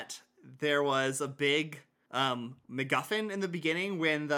there was a big um, MacGuffin in the beginning when